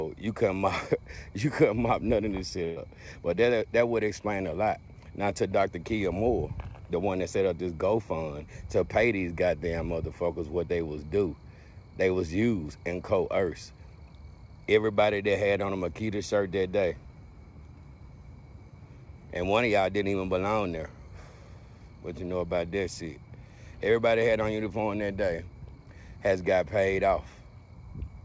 you couldn't mop, you couldn't mop none of this shit up. But that that would explain a lot. not to Dr. Kia Moore the one that set up this GoFund to pay these goddamn motherfuckers what they was due. They was used and coerced. Everybody that had on a Makeda shirt that day. And one of y'all didn't even belong there. What you know about that shit? Everybody had on uniform that day has got paid off.